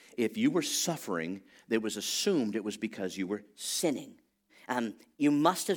If you were suffering, it was assumed it was because you were sinning. Um, you must have